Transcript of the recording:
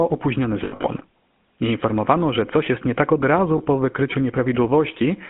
opóźniony zapłon. Nie informowano, że coś jest nie tak od razu po wykryciu nieprawidłowości,